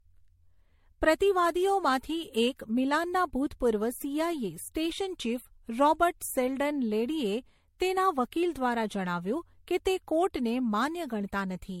પ્રતિવાદીઓમાંથી એક, મિલાનના ભૂતપૂર્વ CIA station chief, Robert Seldon લેડીએ તેના વકીલ દ્વારા જણાવ્યુંં કે તે કોર્ટને માન્ય ગણતા નથી.